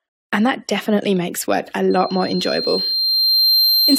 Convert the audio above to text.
and that definitely makes work a lot more enjoyable.